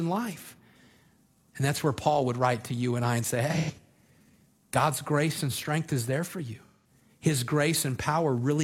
life. And that's where Paul would write to you and I and say, hey, God's grace and strength is there for you. His grace and power really